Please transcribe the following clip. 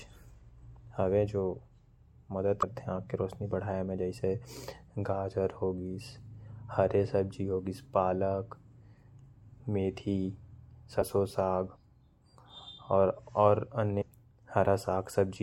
समान है जो उपयोगी होयल। जैसे गाजर, हरा सब्जी, मेथी, सरसों साग। आम, पपीता, और विटामिन